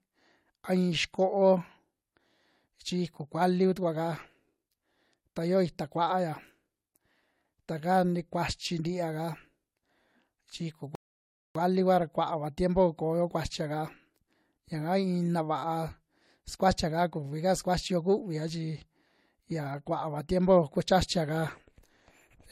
a iin xiko'o, chi iku kuali kutukua'ka ta yoo ita kua'aya ta ka ni kuachi ntia'ka chi iku kuali kua ra kua'ava tiempo koyo kuachia'ka, yaka ina va'a sukuachia'ka kuvi ka sukuchiyo kuvia chi ya kuaava tiempo ko chiachia'ka, ta